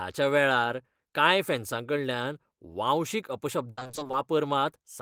वेळार कांय फॅन्सांकडल्यान वांशिक अपशब्दांचो वापर मात